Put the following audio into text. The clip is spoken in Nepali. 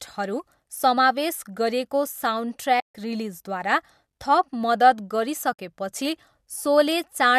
समावेश गरिएको साउन्डट्र्याक रिलिजद्वारा थप मद्दत गरिसकेपछि, सोले चाँडै